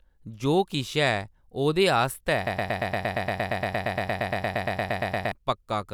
जो किश है ओह्‌‌‌‌दे आस्तै पक्का